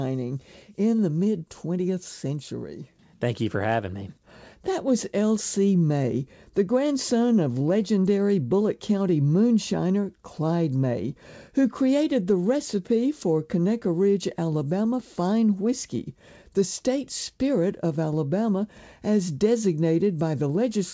in the mid 20th century. Thank you for having me. That was L.C. May, the grandson of legendary Bullock County moonshiner Clyde May, who created the recipe for Conecuh Ridge, Alabama fine whiskey, the state spirit of Alabama as designated by the legislature